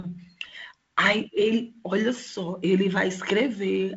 Aí ele, olha só, ele vai escrever